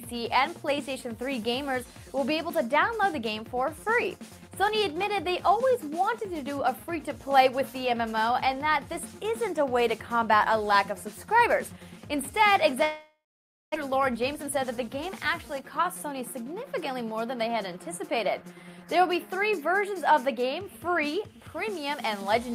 PC and PlayStation 3 gamers will be able to download the game for free. Sony admitted they always wanted to do a free to play with the MMO and that this isn't a way to combat a lack of subscribers. Instead, executive Lauren Jameson said that the game actually cost Sony significantly more than they had anticipated. There will be three versions of the game free, premium, and